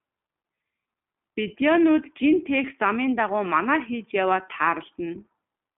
Бедоинууд жин тээх замын дагуу манаа хийж яваад тааралдана.